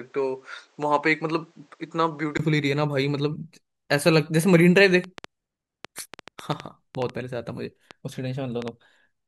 सकते हो वहां पे एक मतलब इतना ब्यूटीफुल एरिया ना भाई मतलब ऐसा लग जैसे मरीन ड्राइव देख हाँ हाँ बहुत पहले से आता मुझे उसकी टेंशन लो तुम